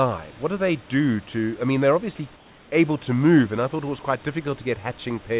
alive? What do they do to? I mean, they're obviously able to move, and I thought it was quite difficult to get hatching pairs